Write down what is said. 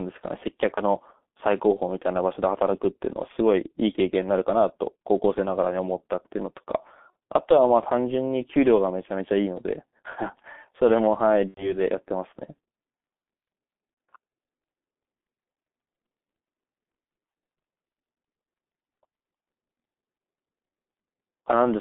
んですかね、接客の最高峰みたいな場所で働くっていうのはすごいいい経験になるかなと、高校生ながらに思ったっていうのとか、あとはまあ単純に給料がめちゃめちゃいいので、それも、はい、でやってますね。あ、なんで、